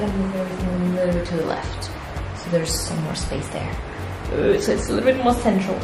gonna move everything a little bit to the left. So there's some more space there. Uh, so it's a little bit more central.